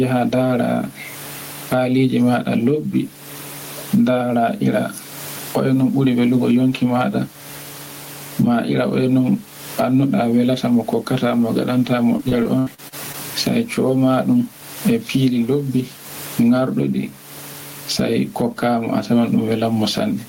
njaha ndara haliji maɗe lobbi ndara ira un buri wellugo yunki maɗa, annduɗa walanko kokkatamo ngaɗantamo showmaɗum e fili lebbi. sai kokkamo a tawan welanmo sanne.